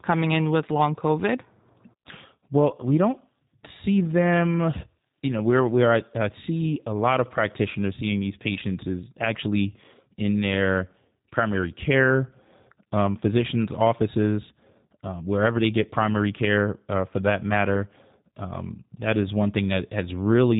coming in with long COVID? Well, we don't see them you know where where I, I see a lot of practitioners seeing these patients is actually in their primary care um, physicians' offices, um, wherever they get primary care, uh, for that matter. Um, that is one thing that has really,